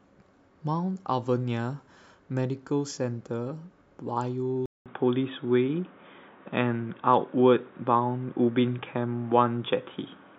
Mount Alvernia Medical Centre Biopolis Way and Outward Bound Ubin Camp one Jetty